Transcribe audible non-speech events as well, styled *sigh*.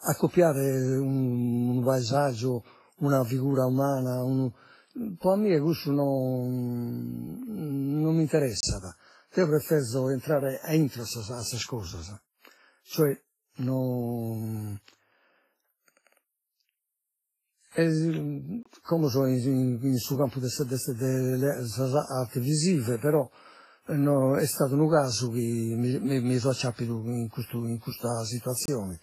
A copiare *hesitation* unu paesaggiu, una figura umana *hesitation* pro a mie cussu no *hesitation* non mi interessat, deo preferzo 'intrare a intro 'e a sas cosas, cioè no *hesitation* *unintelligible* como so in su campu de sas *hesitation* arti visive, però no est istadu unu casu chi mi mi so acciappidu in custu in custa situazione,